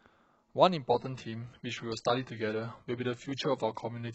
one important theme which we will study together will be the future of our community